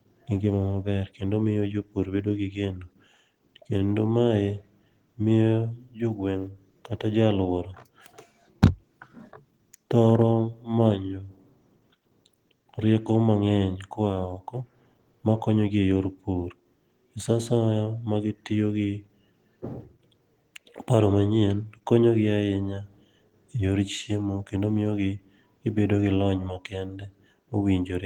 ngima maber, kendo miyo jopur bedo gi geno. To kendo mae miyo jogweng' kata jo alwora thoro manyo rieko mang'eny koa oko makonyogi e yor pur. Sa asaya magitiyo gi paro manyien, konyogi ahinya e yor chiemo kendo miyogi gibedo gi lony makende, owinjore